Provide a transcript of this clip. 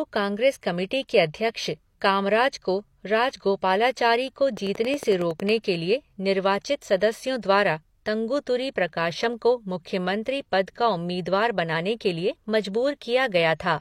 Congress committee के अध्यक्ष, कामराज को राजगोपालाचारी को जीतने से रोकने के लिए निर्वाचित सदस्यों द्वारा तंगुतुरी प्रकाशम को मुख्यमंत्री पद का उम्मीदवार बनाने के लिए मजबूर किया गया था।